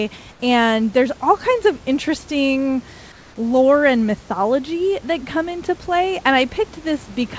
And there's all kinds of interesting lore and mythology that come into play. And I picked this because